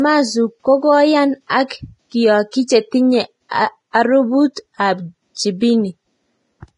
Casamarzu kokoyaan ak kiayik, chetinye aruput ap jibini